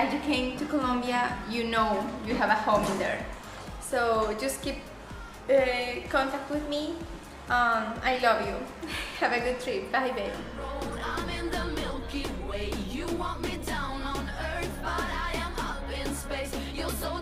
life you came to Colombia, you know you have a home there. So just keep uh, contact with me. Um, I love you. Have a good trip. Bye, babe.